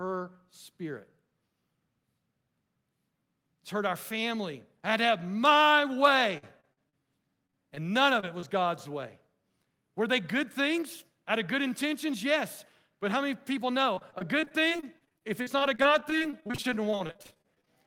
her spirit. It's hurt our family. I had to have my way. And none of it was God's way. Were they good things? Out of good intentions? Yes. But how many people know a good thing, if it's not a God thing, we shouldn't want it?